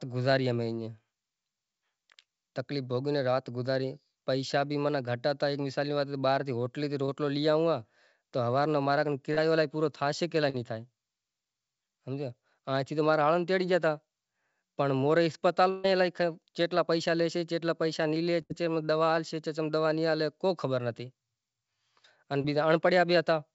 ماں جنڑو کھیریو ریو ای کامیاب نتھی، موٹو کھیریو کامیاب سے، گوار